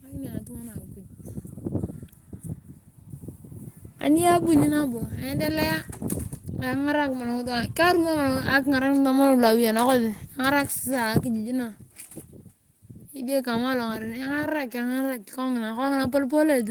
ani abuni nabo eendelea engarak nabo ngitunga karumoo ayong akengarakin ngitunga lu awi aanakosi engarak sasa akejij na esiek kamaa alongareen kongina polepole